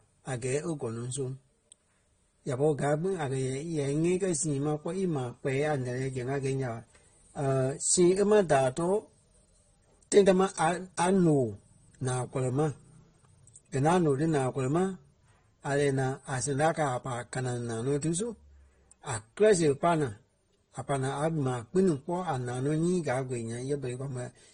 a gɛɛ e gɔnɔŋ soŋ. Ya pɔri gaa kpîŋ a yɛ- ya e íŋɛi kɛ́ sîi ma kpɔ́ ímaa kpɛɛ a ǹɛ́lɛɛ zɛŋ a gɛi nya ɓa sìi e máŋ daai tɔɔ tãi támaa a- a- ǹoo naa kɔlɔ ma. Gɛ ni a ǹoo tí naa kɔlɔ ma, a lɛ́ɛ naa a sɛŋ da káa a pai a kanaŋ nanɔ̂ɔ tí su a kirɛ siɣe a pai naa. A pa naa a maa kpiniŋ kpɔ́ a nanɔ̂ɔ nyii káa ŋ̀goi nyaŋ yɛ berei kwa môi la